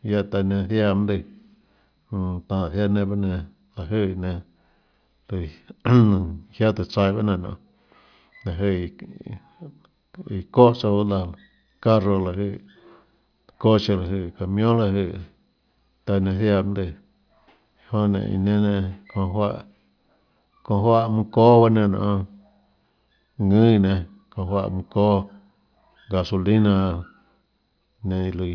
guiaâ taã iã nenã ziaã mønâ lùã jonã tanã ziaã nenã pahâ nenã láhå jøè nenã jøè jiáâ tùhå tsaihå paâ nenã nionê láhå jøè iã çóhã tsouã laã carro láhå jøè coche láhå jøè camión láhå jøè taã iã nenã ziaã mønâ lùã jonã nénå iã nenã nénå çonã juáhã çonã juáhã mønã çóâ baâ nenã nonê ðùnã iã nenã çounã juáhã mønã çóâ gasolina nenã lùã